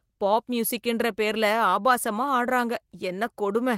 Pop மியூசிக்ன்ற பேர்ல ஆபாசமா ஆடுறாங்க, என்ன கொடும.